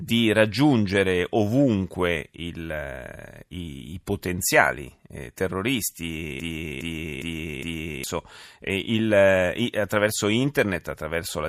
di raggiungere ovunque il, eh, i, i potenziali eh, terroristi attraverso, eh, il, eh, attraverso, internet, attraverso la